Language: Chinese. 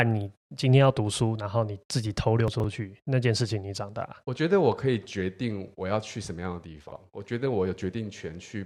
你今天要读书，然后你自己偷溜出去那件事情，你长大。我觉得我可以决定我要去什么样的地方，我觉得我有决定权去